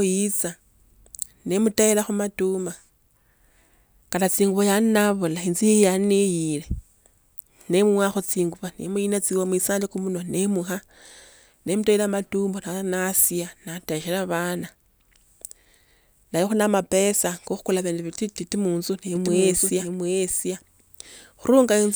oyo yitsa ,nemteyilekho matuma kata tsingwo yati navula itsu yiyw yavq niyiyile nimwakho tsinguvo nemuyinia tsinguvo mwisanduku muno nemuwa nemtayilq matuma nasia, nateshera vana. Nawekho na mapesa kukhukula evindu vititi ti mutsu nemwelisia. Khurunga itsa